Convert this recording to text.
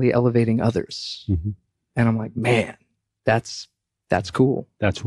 elevating others, mm-hmm. and I'm like, man, that's that's cool. That's